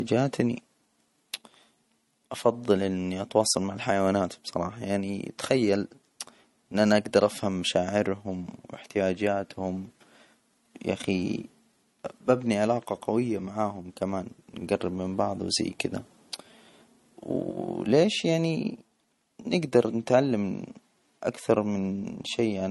جاتني، أفضل إني أتواصل مع الحيوانات بصراحة، يعني تخيل إن أنا أجدر أفهم مشاعرهم واحتياجاتهم، يا أخي ببني علاقة قوية معاهم، كمان نجرب من بعض، وزي كده. وليش، يعني نجدر نتعلم أكثر من شي، يعني